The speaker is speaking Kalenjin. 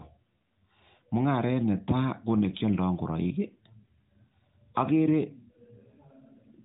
Mung'aret ne tai ko ne kialdai ngoroik. Akere